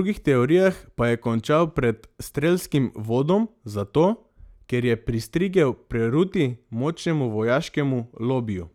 drugih teorijah pa je končal pred strelskim vodom zato, ker je pristrigel peruti močnemu vojaškemu lobiju.